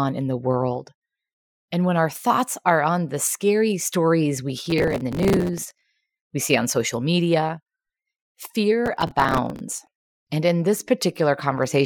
in the world. And when our thoughts are on the scary stories we hear in the news, we see on social media, fear abounds. And in this particular conversation,